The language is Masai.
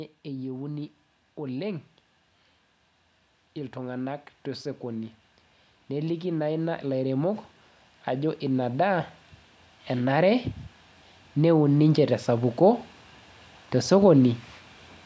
eyieuni oleng, iltung'anak tesokoni. Neliki naa ina ilairemok, ajo inadaa enare neun ninche tesapuko tesokoni,